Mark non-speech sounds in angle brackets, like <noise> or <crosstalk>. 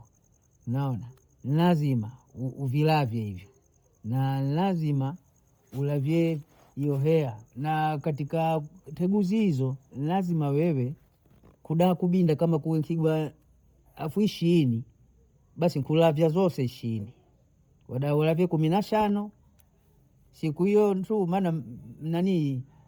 unaona, ni lazima uvilave hivyo, na ni lazima ulavye mhea, na katika temu zizo kudaha kudinda kama kwei nkigwa <hesitation> afu ishini basi kulavya zose ishiini, wadau lavi kumi na shano, siku ntu maana <hesitation> mnanii